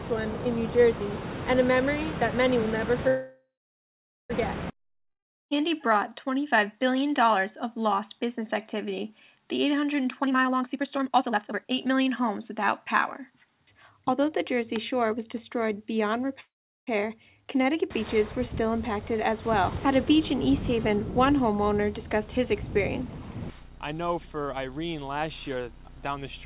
one in New Jersey, and a memory that many will never forget. Sandy brought $25 billion of lost business activity. The 820 mile long superstorm also left over 8 million homes without power. Although the Jersey Shore was destroyed beyond repair, Connecticut beaches were still impacted as well. At a beach in East Haven, one homeowner discussed his experience. I know for Irene last year, down the